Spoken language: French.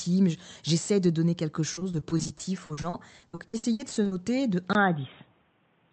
j'essaie de donner quelque chose de positif aux gens Donc essayez de se noter de 1 à 10. Ok,